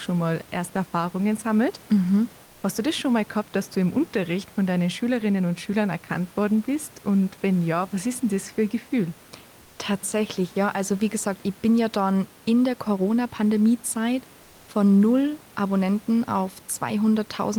schon mal erste Erfahrungen sammelt. Mhm. Hast du das schon mal gehabt, dass du im Unterricht von deinen Schülerinnen und Schülern erkannt worden bist? Und wenn ja, was ist denn das für ein Gefühl? Tatsächlich, ja. Also wie gesagt, ich bin ja dann in der Corona-Pandemie-Zeit von null Abonnenten auf 200.000